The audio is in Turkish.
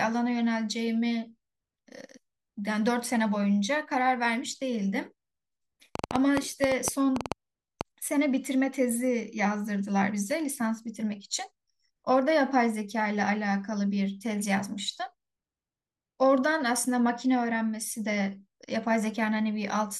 alana yöneleceğimi yani 4 sene boyunca karar vermiş değildim. Ama işte son sene bitirme tezi yazdırdılar bize lisans bitirmek için. Orada yapay zeka ile alakalı bir tez yazmıştım. Oradan aslında makine öğrenmesi de yapay zekanın hani bir alt